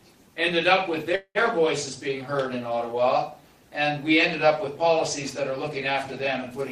ended up with their voices being heard in Ottawa and we ended up with policies that are looking after them and putting